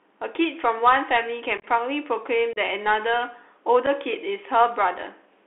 a kid from one family can proudly proclaim that another older kid is her brother